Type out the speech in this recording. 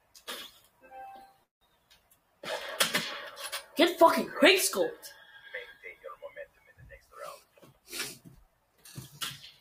Get fucking quick sculpt!